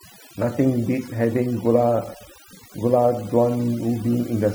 nothing beats having Gulai Gulai Daun Ubi in the